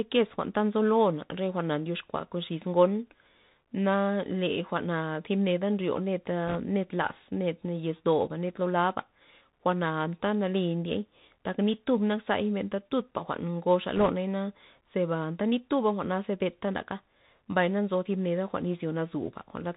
kez jwa'n ta nzolona re jwa'na ndyoxkua kon xiz ngo, na le jwa'na thib neda nryo na neda- ned laz ned lad yez doba ned loo laba, jwa'na anta nale ndiey tak nit tub nak zay benta tud pa jwa'n ngoxa loney na anta zeba anta nit tuba jwa'na benta ntaka mbay nzo thib neda jwa'n izyo nazuba lad